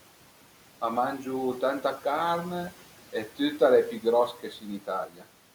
A mangiu tanta carn e tüt al e pi gros che si ën Italia